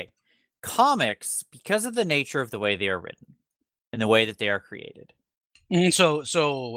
Comics, because of the nature of the way they are written and the way that they are created. And mm, so so